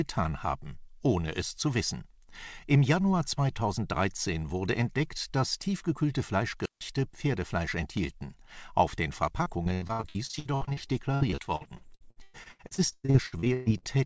getan haben, ohne es zu wissen. Im Januar 2013 wurde entdeckt, dass tiefgekühlte Fleischgerichte Pferdefleisch enthielten. Auf den Verpackungen war dies jedoch nicht deklariert worden. Es ist sehr schwer, die Täter